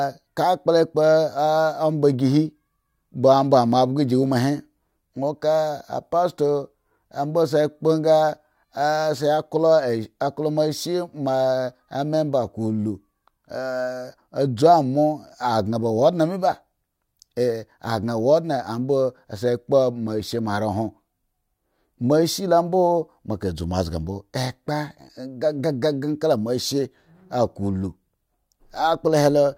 akpla kpo ah omba gi hi mba omba mabhgo ba gi womahi ŋwo ka apastor a mbo sa kpo nga ah sa klo ashe a sa wo moashe moa amember ba ulu ah dzu moa akaŋ ba wo ondne mi ba eh akan wo ondne ambo sa kpo moa ashe moare ekpeh kala moashe akulu akpla helo